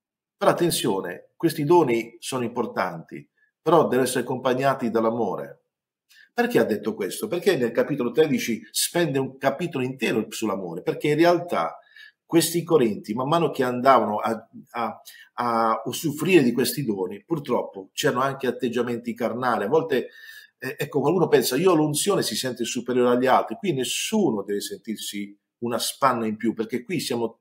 Però attenzione, questi doni sono importanti, però devono essere accompagnati dall'amore. Perché ha detto questo? Perché nel capitolo 13 spende un capitolo intero sull'amore, perché in realtà questi Corinti, man mano che andavano a, a, a usufruire di questi doni, purtroppo c'erano anche atteggiamenti carnali, a volte eh, ecco, qualcuno pensa io ho l'unzione si sente superiore agli altri, qui nessuno deve sentirsi una spanna in più, perché qui siamo